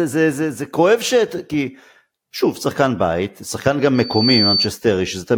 זה, זה, זה כואב ש... כי שוב, שחקן בית, שחקן גם מקומי מנצ'סטרי, שזה